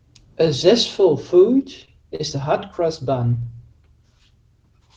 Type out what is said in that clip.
A zestful food is the hot-cross bun.